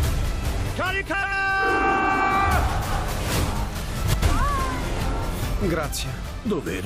Carica! Grazie. Dovere.